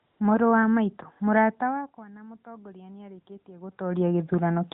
Mũrũ wa maitũ, mũrata wakwa na mũtongoria nĩ arĩkĩtie gũtooria gĩthurano